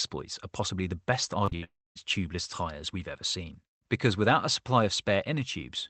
exploits are possibly the best argument against tubeless tyres we've ever seen. Because without a supply of spare inner tubes,